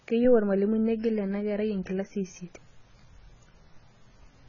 Keyieu olmalimui neigil ena kerae enkilasi e isiet.